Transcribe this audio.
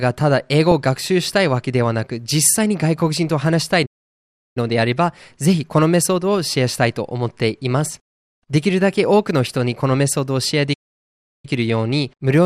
がただ英語を学習したいわけではなく、実際に外国人と話したいのであれば、ぜひこのメソッドをシェアしたいと思っています。できるだけ多くの人にこのメソッドをシェアできるように無料